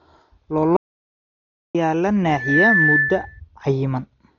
Lo'da ayaa la naaxiyaa muddo cayiman.